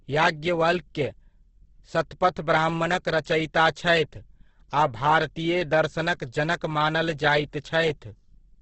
याज्ञवल्क्य, सतपथ ब्राह्मणक रचयिता छथि आ भारतीय दर्शनक जनक मानल जाइत छथि।